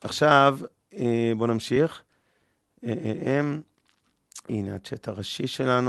עכשיו, בואו נמשיך. הנה הצ'אט הראשי שלנו.